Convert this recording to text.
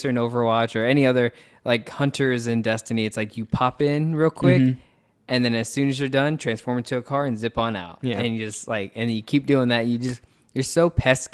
in Overwatch or any other like hunters in Destiny. It's like you pop in real quick. Mm-hmm and then as soon as you're done, transform into a car and zip on out. Yeah. And you just like and you keep doing that, you just you're so pesky.